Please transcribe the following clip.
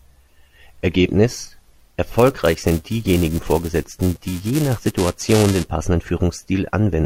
Ergebnis: Erfolgreich sind diejenigen Vorgesetzten, die je nach Situation den passenden Führungsstil anwenden.